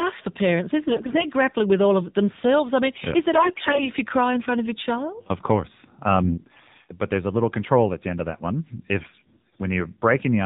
ask for parents, isn't it? Because they're grappling with all of it themselves. I mean, yeah. is it okay if you cry in front of your child? Of course. Um, but there's a little control at the end of that one. If when you're breaking the